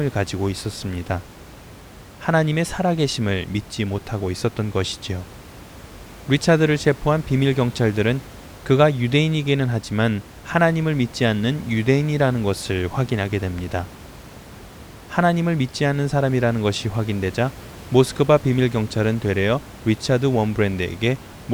가지고 있었습니다. 하나님의 살아계심을 믿지 못하고 있었던 것이지요. 리차드를 체포한 비밀 경찰들은 그가 유대인이기는 하지만 하나님을 믿지 않는 유대인이라는 것을 확인하게 됩니다. 하나님을 믿지 않는 사람이라는 것이 확인되자 모스크바 비밀 경찰은 되려 리차드 원브랜드에게